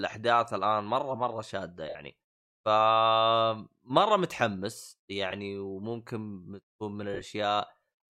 الاحداث الان مره مره شاده يعني ف مره متحمس يعني وممكن تكون من الاشياء